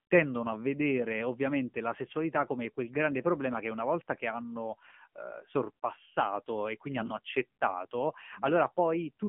tendono a vedere ovviamente la sessualità come quel grande problema che una volta che hanno eh, sorpassato e quindi hanno accettato, allora poi